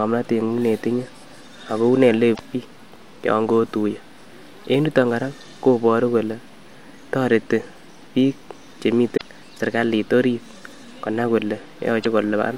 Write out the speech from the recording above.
ngomnotengung neitinye, ako unee bik yon kotuyee. En yuton koraa koboru kole toreti bik chemiten sirkalit orit konai kole nyolu kolipan